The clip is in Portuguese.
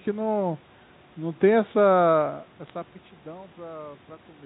que não, não tem essa, essa aptidão pra, pra